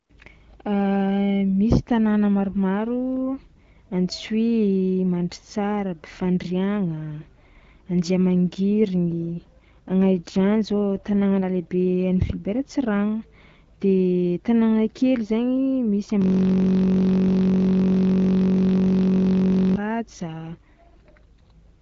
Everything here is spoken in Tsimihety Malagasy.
Misy tanàna maromaro: Antsohihy, Mandritsara, Befandriagna, Anjiamangirigny, Agnahidrano zao tanàgna naha-lehibe an'i Philibert Tsiranana de tanàna kely zainy misy Antafiampatsa.